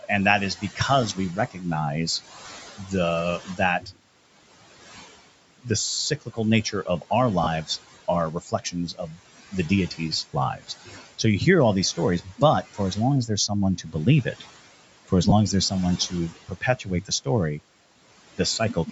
and that is because we recognize the that the cyclical nature of our lives are reflections of the deity's lives. So you hear all these stories, but for as long as there's someone to believe it, for as long as there's someone to perpetuate the story, the cycle